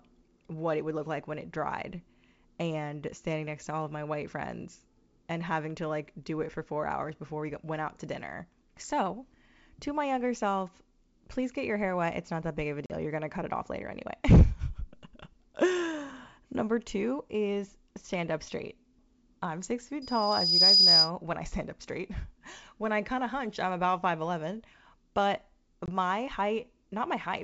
what it would look like when it dried and standing next to all of my white friends and having to like do it for four hours before we went out to dinner. So, to my younger self, please get your hair wet. It's not that big of a deal. You're going to cut it off later anyway. Number two is stand up straight. I'm six feet tall, as you guys know, when I stand up straight. when I kind of hunch, I'm about 5'11, but my height, not my height,